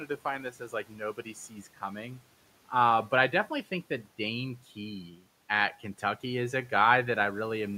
to define this as like nobody sees coming. Uh, but I definitely think that Dane Key at Kentucky is a guy that I really am